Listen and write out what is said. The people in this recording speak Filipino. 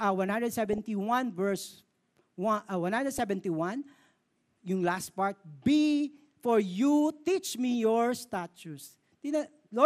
171, verse one, uh, 171, uh, yung last part, Be for you, teach me your statutes. Tina, Lord,